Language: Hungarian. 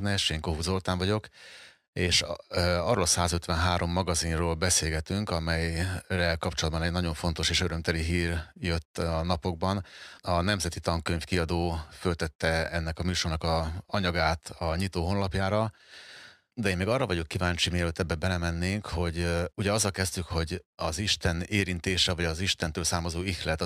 Ágnes, én Kohú Zoltán vagyok, és arról 153 magazinról beszélgetünk, amelyre kapcsolatban egy nagyon fontos és örömteli hír jött a napokban. A Nemzeti Tankönyv kiadó föltette ennek a műsornak a anyagát a nyitó honlapjára, de én még arra vagyok kíváncsi, mielőtt ebbe belemennénk, hogy ugye azzal kezdtük, hogy az Isten érintése, vagy az Istentől számozó ihlet,